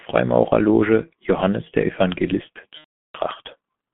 Freimaurerloge „Johannes der Evangelist zur Eintracht“.